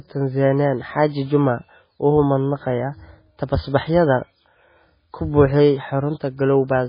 Tanzanianka Haji Juma, wuu u mahadnaqayaa tabasbaxyada ku buuxday xarunta Glown Plaza.